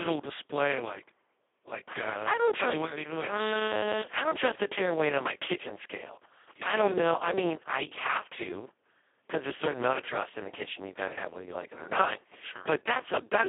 display like like uh, I don't trust what, uh, I don't trust the tare weight on my kitchen scale. Yeah. I don't know. I mean, I have to because there's a certain amount of trust in the kitchen you've got to have whether you like it or not. Sure. But that's a that